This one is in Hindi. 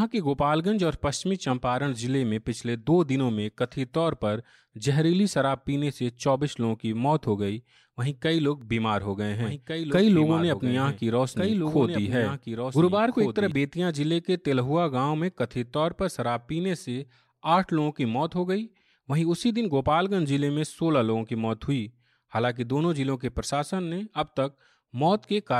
के गोपालगंज और पश्चिमी चंपारण जिले में पिछले दो दिनों में कथित तौर पर जहरीली शराब पीने से 24 लोगों की मौत हो गई वहीं कई लोग बीमार हो गए हैं कई लोगों ने अपनी आंख की रोशनी खो दी है गुरुवार को एक तरह बेतिया जिले के तेलहुआ गांव में कथित तौर पर शराब पीने से आठ लोगों की मौत हो गई वहीं उसी दिन गोपालगंज जिले में सोलह लोगों की मौत हुई हालांकि दोनों जिलों के प्रशासन ने अब तक मौत के